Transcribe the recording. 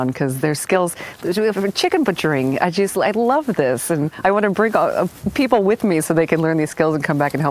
because there's skills. Chicken butchering, I just, I love this, and I want to bring uh, people with me so they can learn these skills and come back and help